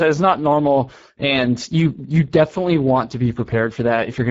said. It's not normal, and you you definitely want to be prepared for that if you're